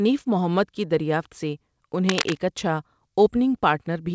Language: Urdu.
حنیف محمد کی دریافت سے انھیں ایک اچھا اوپننگ پارٹنر بھی